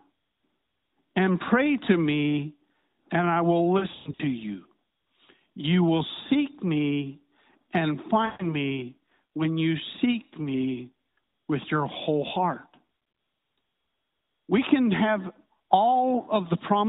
and pray to me, and I will listen to you. You will seek me and find me when you seek me with your whole heart. We can have all of the promise